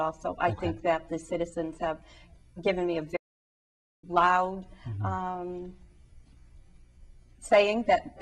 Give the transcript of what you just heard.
also. Okay. I think that the citizens have given me a loud mm -hmm. um, saying that